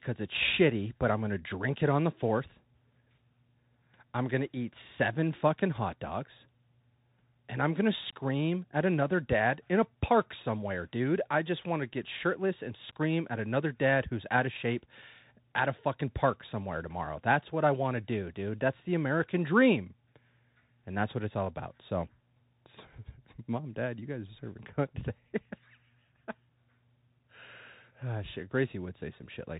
because it's shitty, but I'm gonna drink it on the Fourth. I'm gonna eat seven fucking hot dogs, and I'm gonna scream at another dad in a park somewhere, dude. I just want to get shirtless and scream at another dad who's out of shape at a fucking park somewhere tomorrow. That's what I want to do, dude. That's the American dream. And that's what it's all about. So, mom, dad, you guys are serving cunt today. ah, shit. Gracie would say some shit like